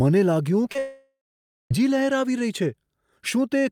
મને લાગ્યું કે બીજી લહેર આવી રહી છે. શું તે